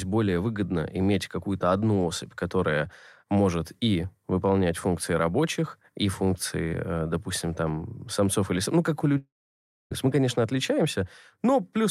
более выгодно иметь какую-то одну особь, которая может и выполнять функции рабочих, и функции, э, допустим, там, самцов или... Ну, как у людей, Мы, конечно, отличаемся, но